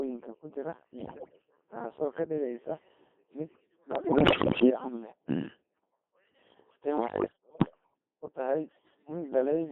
ku jira ciidda, taasoo ka dhigeysa mid dhalid fiican leh. Tani waxay sabab utahay in dalagyadu